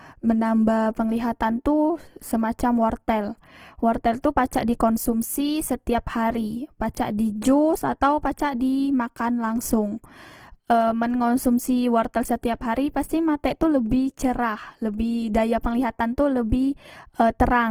menambah penglihatan tu semacam wortel wortel tu pacak di konsumsi setiap hari pacak di jus atau pacak di makan langsong e men ngonsumsi wortel setiap hari pasti matek tu lebih cerah e lebih e daya penglihatan tu lebih terang